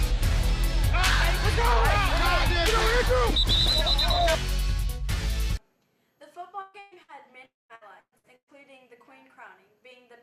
many highlights, including the Queen crowning being the